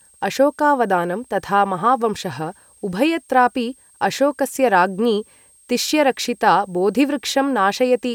अशोकावदानं तथा महावंशः, उभयत्रापि अशोकस्य राज्ञी तिष्यरक्षिता बोधिवृक्षं नाशयति